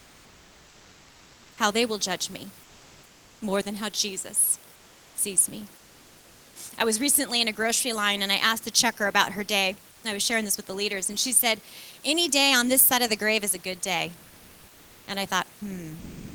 think how they will judge me more than how Jesus sees me. I was recently in a grocery line and I asked the checker about her day. I was sharing this with the leaders, and she said, Any day on this side of the grave is a good day. And I thought, hmm,